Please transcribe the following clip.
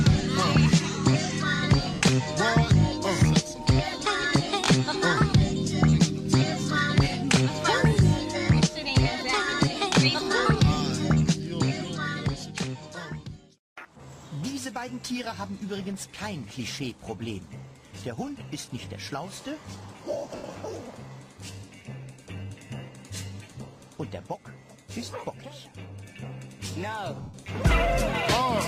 Diese beiden Tiere haben übrigens kein Klischeeproblem. Der Hund ist nicht der Schlauste. Und der Bock ist bockig. No. Oh.